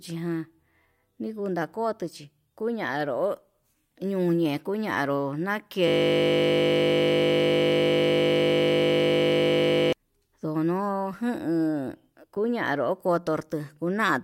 ján nikundakoto chí, uñanro ñuñe kuñanró naketu ono jun kuu ñanro ko'o torto